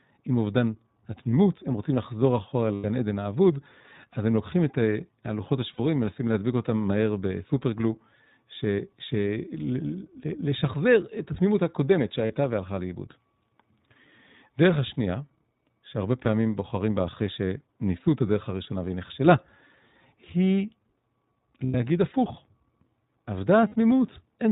עם אובדן התמימות, הם רוצים לחזור אחורה אל גן עדן האבוד, אז הם לוקחים את אה, הלוחות השבורים, מנסים להדביק אותם מהר בסופרגלו, ש, ש, לשחזר את התמימות הקודמת שהייתה והלכה לאיבוד. דרך השנייה, שהרבה פעמים בוחרים בה אחרי שניסו את הדרך הראשונה והיא נכשלה, היא להגיד הפוך. אבדה התמימות, אין